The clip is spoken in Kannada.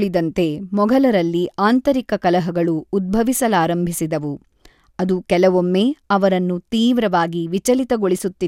ಮೊಘಲರಲ್ಲಿ ಆಂತರಿಕ ಕಲಹಗಳು ಉದ್ಭವಿಸಲಾರಂಭಿಸಿದವು, ಅದು ಕೆಲವೊಮ್ಮೆ ಅವರನ್ನು ತೀವ್ರವಾಗಿ ವಿಚಲಿತಗೊಳಿಸುತ್ತಿತ್ತು.